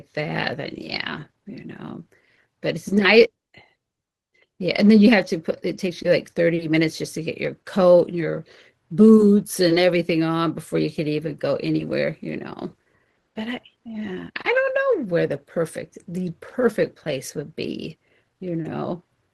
that. Then yeah, you know. But it's nice. Yeah, and then you have to put it takes you like 30 minutes just to get your coat and your boots and everything on before you can even go anywhere, you know. But I, yeah, I don't know where the perfect, the perfect place would be, you know.